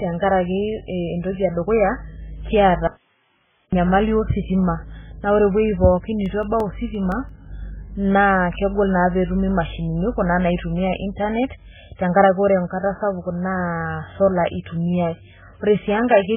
tenkaraki ee entoki e dukuya kiata enyamali ositima, naa ore ewuei pookin nitu ebau ositima naa kegol naa pee etumi mashinini kuna naitumia intanet, tenkaraki kore enkata sapuk naa solar itumiai. Ore sii enkae keti